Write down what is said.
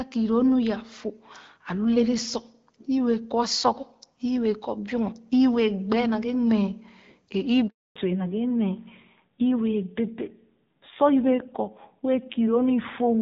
a kii loo nu yaah fo a lu lele sɔ i wɛɛ kɔ asɔgor i bee kɔ biɔngon i wɛɛ gbe nee gbe nee ee i tuuah naghe nee i wɛɛ bèè bèè sɔ i bèè kɔ wɛɛ kii loo nu fo